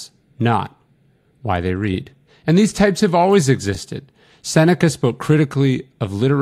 not why they read. And these types have always existed. Seneca spoke critically of literary